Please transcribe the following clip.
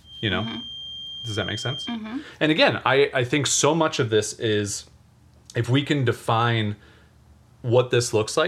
You know? Mm-hmm. Does that make sense? Mm-hmm. And again, I, I think so much of this is if we can define what this looks like